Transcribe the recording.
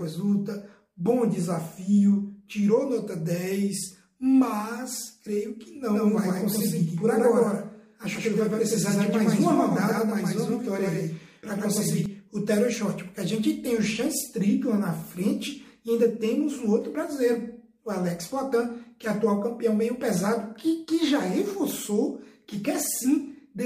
pós-luta, bom desafio, tirou nota 10, mas creio que não vai conseguir por agora. Acho que ele vai precisar de mais uma rodada, mais uma vitória aí para conseguir o tero Short. porque a gente tem o Sean Strickland na frente e ainda temos o outro brasileiro, o Alex Poitin, que é atual campeão meio pesado, que, que já reforçou, que quer sim